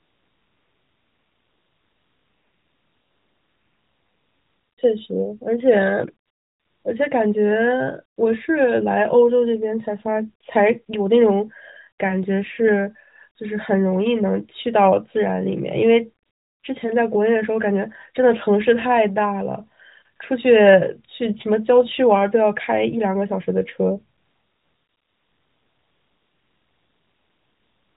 确实，而且而且感觉我是来欧洲这边才发才有那种感觉是，就是很容易能去到自然里面，因为之前在国内的时候，感觉真的城市太大了，出去去什么郊区玩儿都要开一两个小时的车，